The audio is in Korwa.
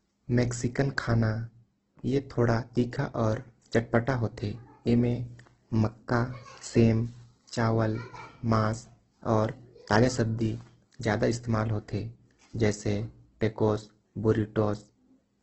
मेक्सिकन खाना तीखा अउ चटपटा होथे। जेमे मका सेम चावल मांस ज्यादा इस्तेमाल होथे।